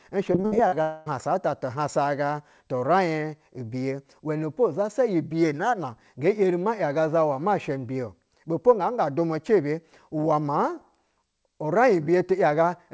ma ‘yaga ahansatatuhasasaga turaiɧ nbiye. Uwɛnɛpo izasa iyi biye naa na vige yeri ma yaga zawa masha mi biye-o. Bɛpo nga nga jɛmɛ cebe uwɛ maa uraiɧ biye ti ‘yaga